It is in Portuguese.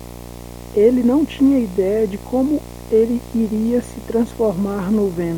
Ele não tinha ideia de como ele iria se transformar no vento.